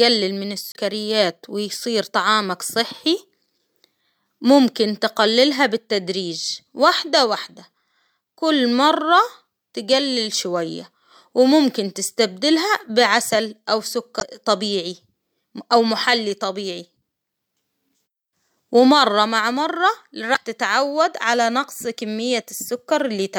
تجلل من السكريات ويصير طعامك صحي، ممكن تقللها بالتدريج واحدة واحدة، كل مرة تقلل شوية، وممكن تستبدلها بعسل أو سكر طبيعي، أو محلي طبيعي ومرة مع مرة راح تتعود على نقص كمية السكر اللي